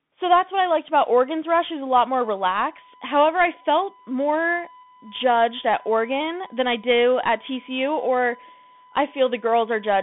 so that's what I liked about Oregon's rush. It was a lot more relaxed. However, I felt more judged at Oregon than I do at TCU, or I feel the girls are judged